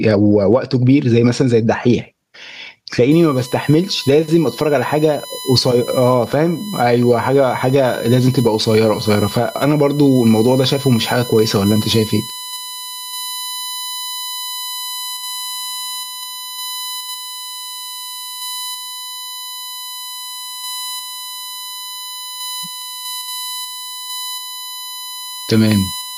او وقته كبير زي مثلا زي الدحيح تلاقيني ما بستحملش لازم اتفرج على حاجه قصيره اه فاهم ايوه حاجه حاجه لازم تبقى قصيره قصيره فانا برضو الموضوع ده شايفه مش حاجه كويسه ولا انت شايف ايه تمام